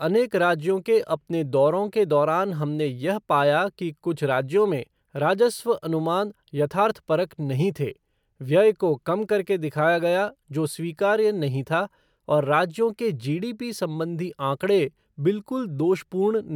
अनेक राज्यों के अपने दौरों के दौरान हमने यह पाया कि कुछ राज्यों में राजस्व अनुमान यथार्थपरक नहीं थे, व्यय को कम करके दिखाया गया जो स्वीकार्य नहीं था और राज्यों के जीडीपी संबंधी आंकड़े बिल्कुल दोषपूर्ण